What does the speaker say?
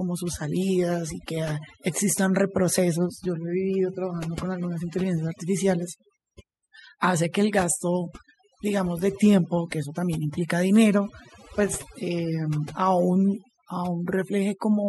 como sus salidas y que ah, existan reprocesos. Yo lo he vivido trabajando con algunas inteligencias artificiales hace que el gasto, digamos, de tiempo, que eso también implica dinero, pues eh, aún, aún refleje como